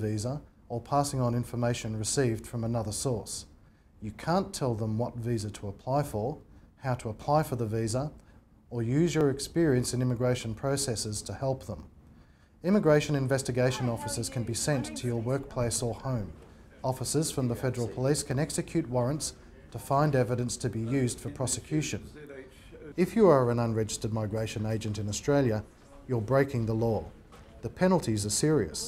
visa, or passing on information received from another source. You can't tell them what visa to apply for, how to apply for the visa, or use your experience in immigration processes to help them. Immigration investigation officers can be sent to your workplace or home. Officers from the Federal Police can execute warrants to find evidence to be used for prosecution. If you are an unregistered migration agent in Australia, you're breaking the law. The penalties are serious.